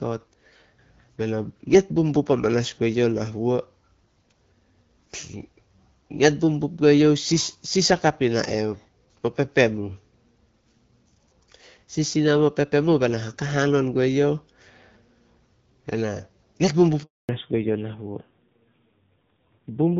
tot. Bena nget bumbum amanas gue yuh na huo. Nget bumbum gue yuh, sis- sis hakap ina eh mo pepem uh. Sis ina mo pepem uh bena haka hanon gue youh. Bena nget bumbum amanas gue youh na huo. Bumbum